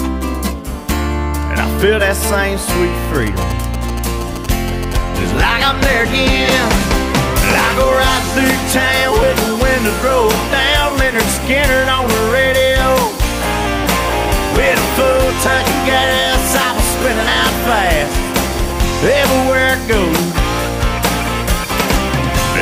And I feel that same sweet freedom. It's like I'm there again. And I go right through town the road down Lynyrd Skynyrd on the radio. With a full tank of gas, I was spinning out fast everywhere I go.